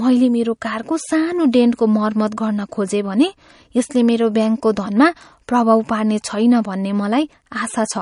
मैले मेरो कारको सानो डेन्टको मर्मत गर्न खोजेँ भने यसले मेरो ब्याङ्कको धनमा प्रभाव पार्ने छैन भन्ने मलाई आशा छ।